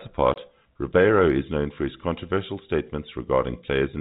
apart, Ribeiro is known for his controversial statements regarding players and